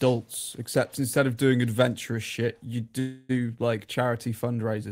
adults, except instead of doing adventurous shit, you do like charity fundraisers